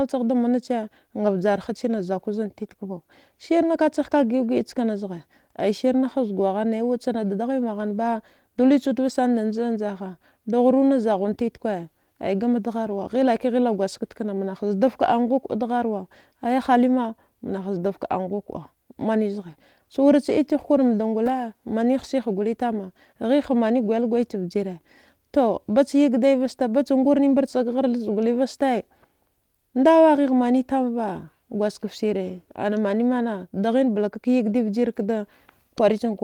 da mna, avjaragha ci na zkuzava na titikwe va liyena cegha ka giduwe gida cena zaghe suyena nza gwaha nayuwace da dighe mahane ba dull wud san da nzda nzda, gma deghwaru na zdafe titkwe hilake hla gwazekafte kana ngha zdva ftfe ka angwalva, aya halima nagha zadife angwa kuda ci wura dtighe kwri thugwl mne leghe guli tama, ghe kha mane gwala wala ci vjivu, to baci ygidaya vta barei dure nay mburate sege chratha ci gwal viseta nduwa ghe kha mane va tama gwazikafte sire mane, mane dighe balla ugidaya vjvu da kwara kena